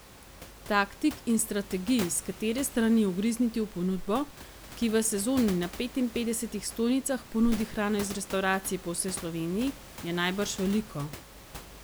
Taktik in strategij, s katere strani ugrizniti v ponudbo, ki v sezoni na petinpetdesetih stojnicah ponudi hrano iz restavracij po vsej Sloveniji, je najbrž veliko.